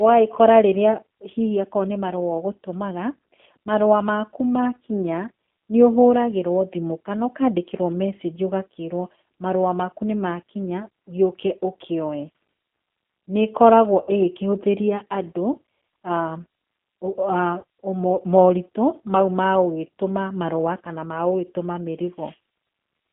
ũgagĩkora hihi akorwo nĩ marũa ũgũtũmaga. Marũa maku makinya nĩũhũragĩrwo thimũ kana ũkandĩkĩrwo mecenji ũgakĩrwo marũa maku nĩmakinya gĩũke ũkĩoe. Nĩ gĩkoragwo ĩkĩhũthĩria andũ [ah]mũritũ mau ma gũgĩtũma marũa kana mau magũgĩtũma mĩrigo.